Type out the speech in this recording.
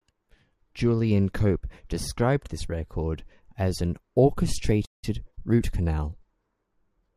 Julian Cope described this record as an "orchestrated root-canal".